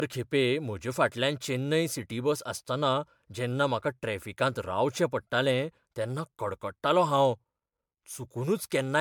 खेपे म्हजे फाटल्यान चेन्नई सिटी बस आसतना जेन्ना म्हाका ट्रॅफिकांत रावचें पडटालें तेन्ना कडकडटालों हांव. चुकूनच केन्नाय